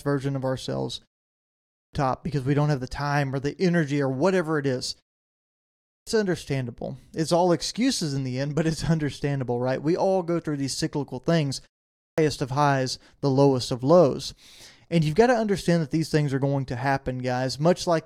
version of ourselves top because we don't have the time or the energy or whatever it is. it's understandable. It's all excuses in the end, but it's understandable, right? We all go through these cyclical things highest of highs, the lowest of lows. And you've got to understand that these things are going to happen, guys, much like